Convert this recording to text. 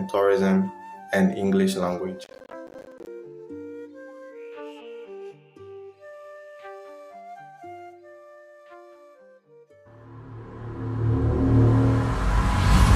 tourism, and English language.